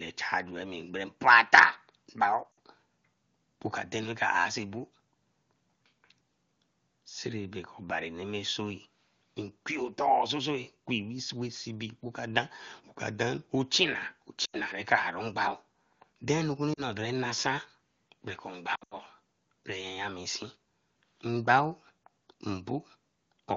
cha juwemi mpata ngbao bo oka dey anu raka asin bu sereke obari anemi sou, inqui otor sosoe, qui rabe sibi raka dan ochina ochina raka aru ngbao, dein nnukino dein nasa bekor ngbao oo bera yanminsi. Ngbao, mbo,